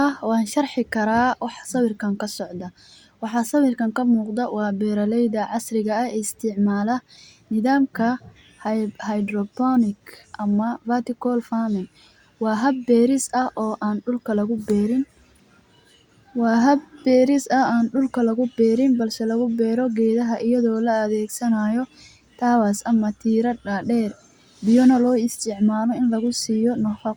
waan sharxi karaa wax sawirtan ka socda. Wax sawirtan ka muuqda waa beeraleyda casriga ah ay isticmaala nidaamka hydroponic ama vertical farming. Waa hab beeris ah oo aan dhulka lagu beerin. Waa hab beeris ah aan dhulka lagu beerin balse lagu beero geedaha iyadoo la adeegsanaayo taawaas ama tiirad dhaadheer. Biyoona loo isticmaalno in lagu siiyo